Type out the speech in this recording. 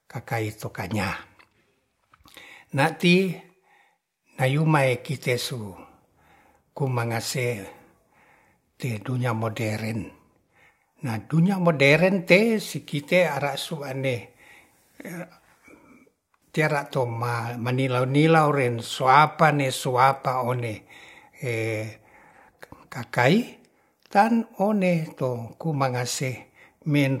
kakaito kanya nati ayumae kite su ku mangase di dunia moderen madunia moderen te sikite ara su'ane tera to manilow-nilow soapa soapa odei ee kakai kan one to kumangase men